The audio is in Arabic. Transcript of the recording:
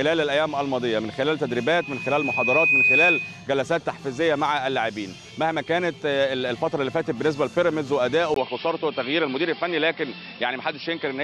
خلال الايام الماضيه من خلال تدريبات من خلال محاضرات من خلال جلسات تحفيزيه مع اللاعبين مهما كانت الفتره اللي فاتت بالنسبه لبيراميدز وادائه وخسارته وتغيير المدير الفني لكن يعني محدش ينكر ان